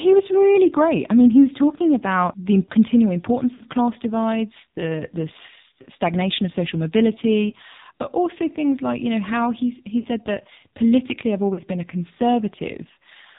he was really great. I mean, he was talking about the continuing importance of class divides, the the stagnation of social mobility, but also things like, you know, how he he said that politically I've always been a conservative,